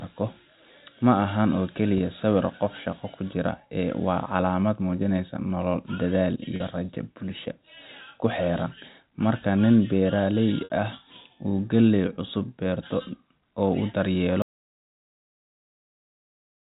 arko. Ma aha oo keliya sawir qof shaqo ku jira, ee waa calaamad muujinaysa nolol, dadaal, iyo rajada bulshada ku xeeran. Marka nin beeraley ah uu galley cusub beerto oo uu daryeelo,